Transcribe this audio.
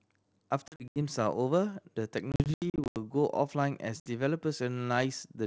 after the Games are over the technology will go offline as developers analyse the